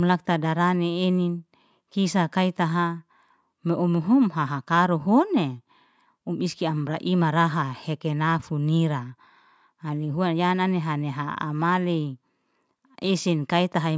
lakta darani enin kisa` kaitaha mu'um mu'um hahakaru huanne, um iski amra ai imraha heke nafu nira, hani huan yanani hane ha amale, esen tai taha